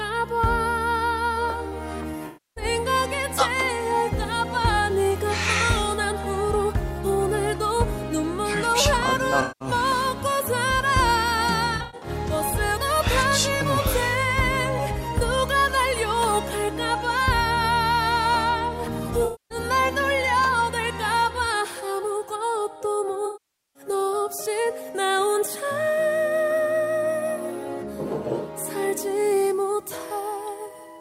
만날까봐 생각에 체할까봐 아. 네가 떠난 후로 오늘도 눈물로 하루를 먹고 살아 버스도 아, 타지 못해 누가 날 욕할까봐 우는 날 놀려댈까봐 아무것도 못해 너 없인 나 혼자